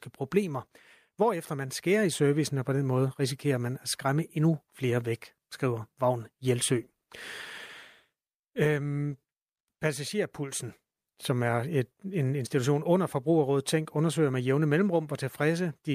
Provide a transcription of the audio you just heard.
problemer. Hvorefter man skærer i servicen, og på den måde risikerer man at skræmme endnu flere væk, skriver Vagn Jelsø. Øhm, passagerpulsen, som er et, en institution under Forbrugerrådet Tænk, undersøger med jævne mellemrum, hvor tilfredse de